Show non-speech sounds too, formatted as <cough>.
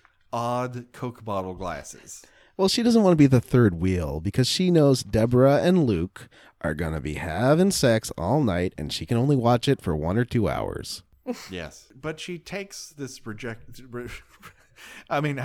odd Coke bottle glasses. Well, she doesn't want to be the third wheel because she knows Deborah and Luke are going to be having sex all night and she can only watch it for one or two hours. <laughs> yes. But she takes this reject. <laughs> I mean,